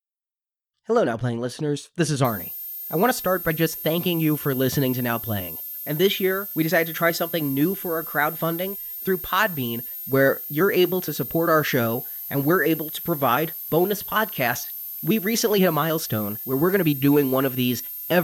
Hello, Now Playing listeners. This is Arnie. I want to start by just thanking you for listening to Now Playing. And this year, we decided to try something new for our crowdfunding through Podbean, where you're able to support our show and we're able to provide bonus podcasts. We've recently hit a milestone where we're going to be doing one of these